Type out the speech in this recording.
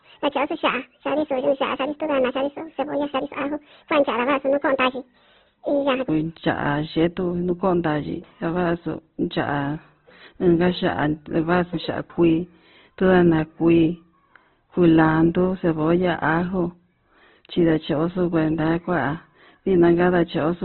ndachuxu xha'a, chadixu ñuya'á chadixo tundana yandixo cebolla chadixo ajó kuan chadaxu nuu kuntayi hi ya'á kue ya yeko nuu kendavi ndavaxu cha'á, inka ya'a devaxu ya'á kui tudana kuii kulandu cebolla ajo chindachoxo ndakua ndina kanda choxo